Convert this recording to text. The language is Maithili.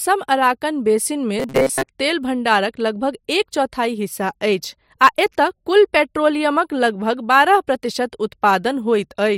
असम अराकन बेसिनमे देशक तेल भण्डारक लगभग एक चौथाई हिस्सा अछि आ एतय कुल पेट्रोलियमक लगभग बारह प्रतिशत उत्पादन होइत अछि।